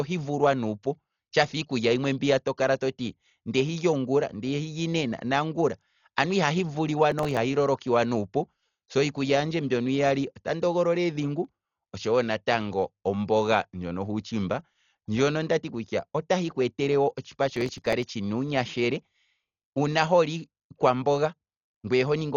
itohi vulwa nuupu tshafa iikulya yimwe mbiya tokala toti tyilyo ngula, ndeyi lyi nena nangula, ano ihahi vuliwa nenge ihahi lolokiwa nuupu, so iikulya yandje mbyono iyali, otandi ogolola eedhingu natango nomboga ndjono huutshimba. ndjono ndati kutya, otahi kweetele otshipa tshohe tshikale tshina uunyashele, uuna holi iikwamboga ngwee honingi